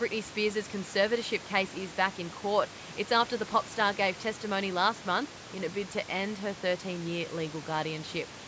Britney Spears' conservatorship case is back in court. It's after the pop star gave testimony last month in a bid to end her 13 year legal guardianship.